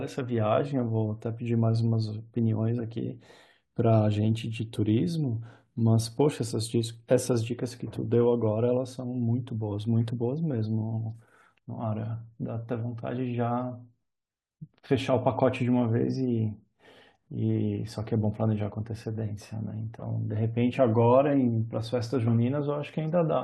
essa viagem. Eu vou até pedir mais umas opiniões aqui para a gente de turismo. Mas, poxa, essas, dis- essas dicas que tu deu agora, elas são muito boas, muito boas mesmo. Nora, dá até vontade de já fechar o pacote de uma vez e só que é bom planejar com antecedência, né? Então, de repente, agora para as festas juninas, eu acho que ainda dá.